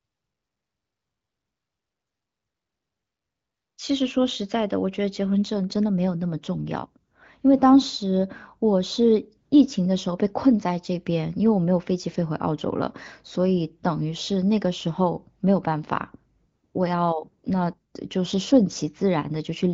其实说实在的，我觉得结婚证真的没有那么重要，因为当时我是疫情的时候被困在这边，因为我没有飞机飞回澳洲了，所以等于是那个时候没有办法，我要那就是顺其自然的就去